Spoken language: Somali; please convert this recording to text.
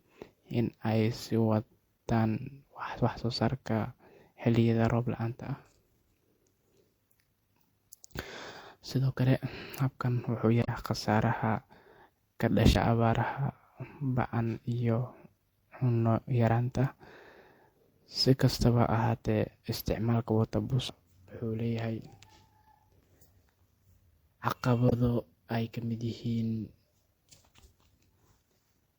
in ay sii wataan wax-soo-saarkooda xilliyada roob la’aanta ah. Sidoo kale, habkan wuxuu yareeyaa khasaaraha ka dhasha abaaraha ba’an iyo cunno yaraanta. Si kastaba ha ahaatee, isticmaalka water boozer wuxuu leeyahay caqabado ay ka mid yihiin.